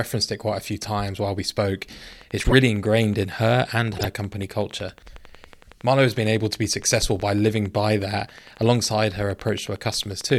referenced it quite a few times while we spoke. It's really ingrained in her and her company culture. Marlo has been able to be successful by living by that alongside her approach to her customers too.